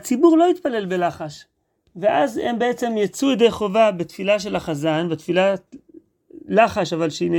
והציבור לא יתפלל בלחש. ואז הם בעצם יצאו ידי חובה בתפילה של החזן, בתפילה לחש, אבל שהיא